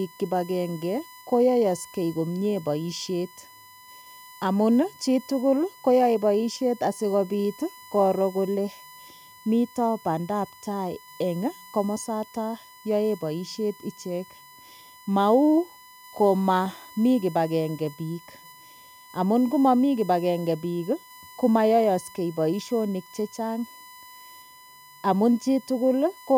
biik kipagenge koyoyoskei komye boishet amun chitugul koyoei boishet sikobit koro kole mito badaptai eng' komosata yoe boishet ichek mau komamii kipagenge biik amu ngumami kipagenge biik komayoyoskei boishonik chechang' amun chitugul